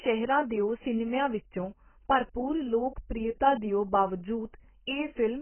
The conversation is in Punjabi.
ਸ਼ਹਿਰਾਂ ਦਿਓ ਸਿਨਮਿਆਂ ਵਿਚੋਂ, ਭਰਪੂਰ ਲੋਕ ਪ੍ਰੀਅਤਾ ਦਿਓ ਬਾਵਜੂਦ ਇਹ ਫ਼ਿਲਮ